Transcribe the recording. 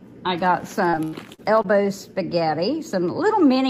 I got some elbow spaghetti, some little mini